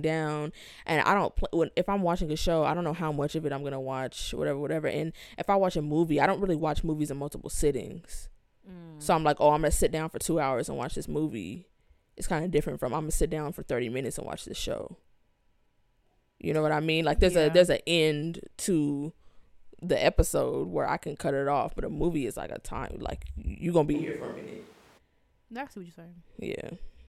down and I don't play, when, if I'm watching a show, I don't know how much of it I'm gonna watch, whatever, whatever. And if I watch a movie, I don't really watch movies in multiple sittings. Mm. So I'm like, oh, I'm gonna sit down for two hours and watch this movie. It's kind of different from I'm gonna sit down for 30 minutes and watch this show. You know what I mean? Like, there's yeah. a there's an end to the episode where I can cut it off, but a movie is like a time like you're gonna be here for a minute. I see what you're saying. Yeah.